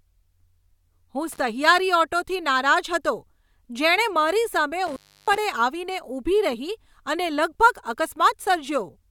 હું સહિયારી ઓટોથી નારાજ હતો જેણે મારી સામે આવીને ઊભી રહી અને લગભગ અકસ્માત સર્જ્યો.